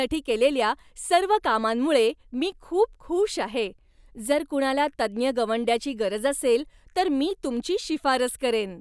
केलेल्या सर्व कामांमुळे मी खूप खुश आहे. जर कुणाला तज्ज्ञ गवंड्याची गरज असेल तर मी तुमची शिफारस करेन.